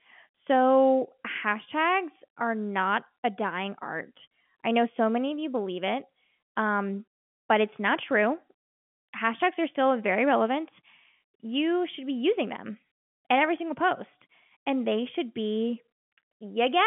So, hashtags are not a dying art. I know so many of you believe it, um, but it's not true. Hashtags are still very relevant. You should be using them at every single post, and they should be you